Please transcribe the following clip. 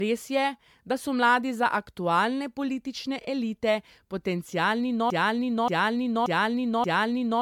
Res je, da so mladi za aktualne politične elite potencialni novi ne